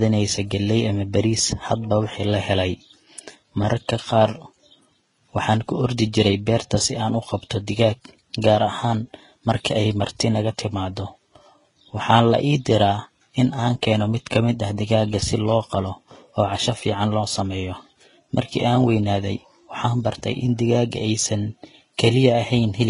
daadinaysa galley ama bariis hadba wixii la helay. Mararka qaar, waxaan ku ordi jiray beerta si aan u qabto digaag, gaar ahaan marka ay marti naga timaado. Waxaa la ii diraa in aan keeno mid ka mid ah digaagga si loo qalo oo casho fiican loo sameeyo. Markii aan waynaaday, waxaan bartay in digaagga aysan kaliya ahayn hilib;